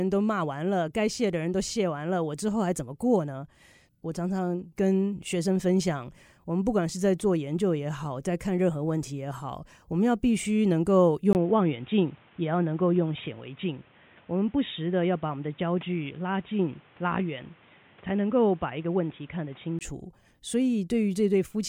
人都骂完了，该谢的人都谢完了，我之后还怎么过呢？我常常跟学生分享。我们不管是在做研究也好，在看任何问题也好，我们要必须能够用望远镜，也要能够用显微镜。我们不时的要把我们的焦距拉近、拉远，才能够把一个问题看得清楚。所以，对于这对夫